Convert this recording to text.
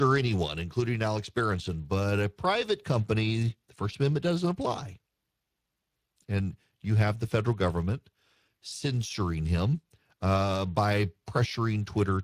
anyone, including Alex Berenson, but a private company, the First Amendment doesn't apply. And you have the federal government censoring him uh, by pressuring Twitter